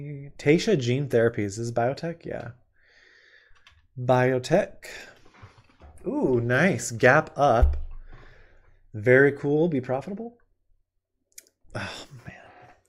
Taysha Gene Therapies. This is biotech? Yeah. Biotech. Ooh, nice. Gap up. Very cool. Be profitable. Oh, man.